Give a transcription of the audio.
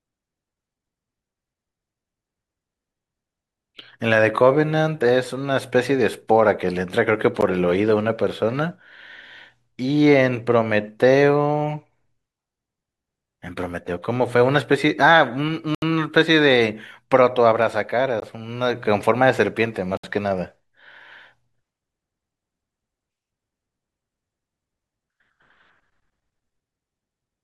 En la de Covenant es una especie de espora que le entra, creo que por el oído a una persona. Y en Prometeo. En Prometeo, ¿cómo fue? Una especie, ah, un- una especie de protoabrazacaras, una con forma de serpiente, más que nada.